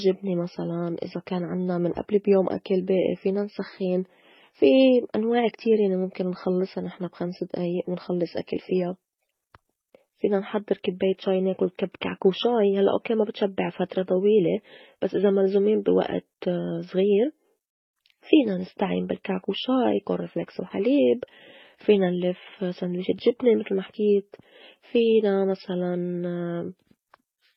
جبنة مسلاً، إذا كان عنّا من أبل بيوم أكل بائي فينا نسخّن، في أنواع كتير يعني مُمكن نخلصها نحن بخمس دئايئ ونخلّص أكل فيا، فينا نحضّر كبّاية شاي ناكل كب كعك وشاي هلّأ أوكي ما بتشبّع فترة طويلة بس إذا ملزومين بي وقت صغير فينا نستعين بالكعك وشاي، كورن فليكس وحليب، فينا نلف ساندويشة جبنة متل ما حكيت، فينا مسلاً